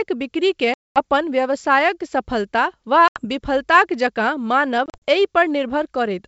बिक्रीकेँ अपन व्यवसायक सफलता वा विफलताक जकाँ मानब एहि पर निर्भर करैत